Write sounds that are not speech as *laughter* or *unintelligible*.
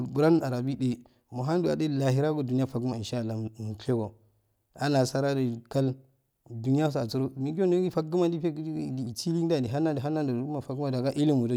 muburam arabiode muh and agije lahira ko juniya a fagma inshallah mushego anasara yekal juniayaso asoromekiyo nunjo ragma *unintelligible* ise lendaju ihan nan jo nan jo juma ilumu